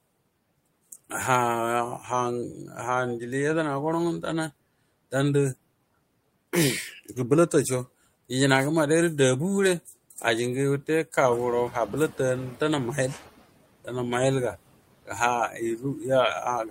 ha njili yadənaro nga dandə bəte wufe kaguro ha bəlota dana mail dana maril ga ha-ha-ha